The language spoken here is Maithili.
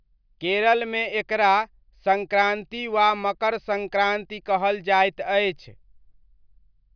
केरलमे एकरा सङ्क्रान्ति वा मकर सङ्क्रान्ति कहल जाइत अछि।